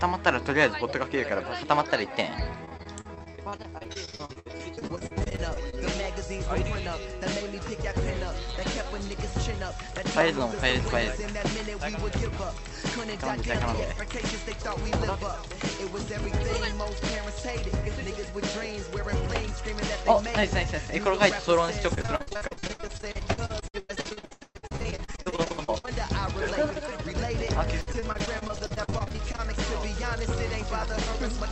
まったらとりあえずボットが消えるから固まったら1点 bardak uh, It was a pin up, the magazines were up That made me pick that pin up, that kept a nigga's chin up That told in that minute we would give up Couldn't the they thought we live up It was everything most parents hated Niggas with dreams wearing screaming that they oh, made Nice, nice, nice, to my grandmother that bought me comics To be honest, it ain't bother her as much